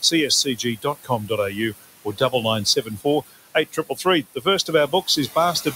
cscg.com.au or 9974 833. The first of our books is Bastard